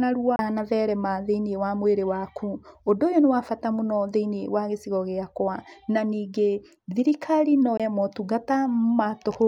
narua ũtanatherema thĩiniĩ wa mwĩrĩ waku. Ũndũ ũyũ nĩ wa bata mũno thĩiniĩ wa gĩcigo gĩakũa, na ningĩ, thirikari no motungata matũhũ